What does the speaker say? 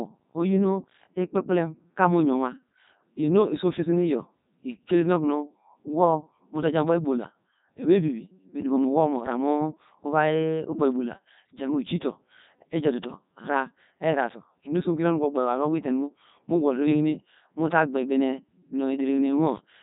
oyin ikpe kpemka munyonwa ino somfiekinen iyo ikulo kunu no mu taja boibola ewey vivi meduko nu mu hramu inway uboibola jar mujilo ejatuto ira ehratu inusimfien okum awiye owite nu muwol rerehine mutagbey bene nu ederehinewo